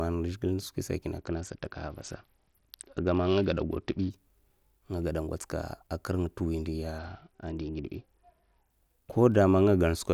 man zhigile skwisa kine akina ntakaha avasa kaga man nga gada gau nte bi nga ngada ngatska krnga netwi ndihiya ngide bi koda man nga gan skwa